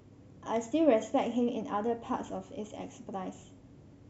I still respect him in other parts of his expertise